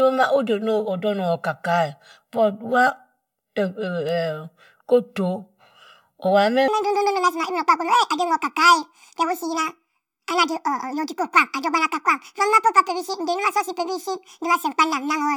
oyoma uduh oneng oka- kka- but wah kuh toh awamma ndondo ndo atima obinokpabi okwo obenbe eh ade nwo oka- kka keh owusi nyena ana adeh oyodikop kwam ode ogbanaka kwam eva mah poh pah apebi ship nten numa susa epe esi ship ntima seh emkpanem naho